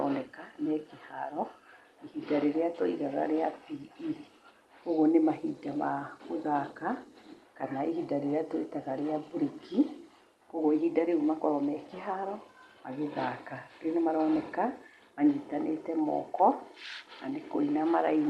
maroneka me kĩharo ihinda rĩrĩa tũaugaga rĩa PE, ũguo nĩ mahinda ma gũthaka kana ihinda rĩrĩa tũĩtaga rĩa mburĩki. Kuoguo ihinda rĩu makoragwo me kĩharo magĩthaka. Rĩu nĩmaroneka manyitanĩte moko na nĩ kũina maraina